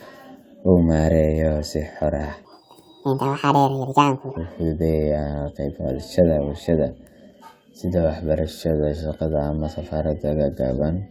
u maareeyo si xor ah. Intaa waxaa dheer, gaadhi-gacanku wuxuu fududeeyaa ka qayb qaadashada bulshada, sida waxbarashada, shaqada, ama safarada gaagaaban.